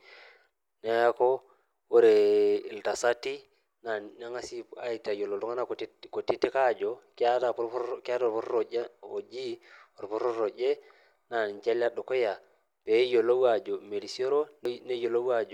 neeku ore iltasati naa neng'asi aiatayiolo iltung'anak kutitik ajo keetae apa orporror oje oji orporror oje naa ninche iledukuya peyiolou ajo merisioro neyiolou ajo